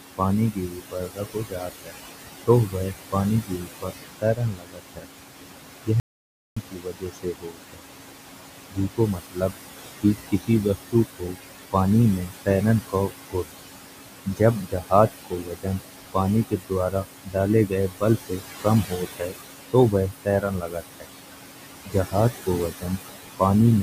पानी के ऊपर रखो जात है। तो वह पानी के ऊपर तैरन लागत है यह की वजह से होत है। जिको मतलब की किसी वस्तु को पानी में तैरन को गुण जब जहाज को वजन पानी के डाले ग्ये बल से कम होत है। तो ऊ तैरा लागत है जहाज को वजन पानी